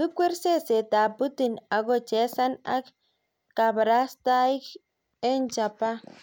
Koikwor seset ab Putin ako chesan ak kabarastaik eng chaban